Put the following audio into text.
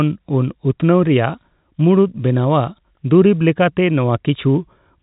ᱩᱱ ᱩᱛᱱᱟᱹᱣ ᱨᱮᱭᱟᱜ ᱢᱩᱲᱩᱛ ᱵᱮᱱᱟᱣ ᱟᱜ ᱫᱩᱨᱤᱵ ᱞᱮᱠᱟᱛᱮ ᱱᱚᱣᱟ ᱠᱤᱪᱷᱩ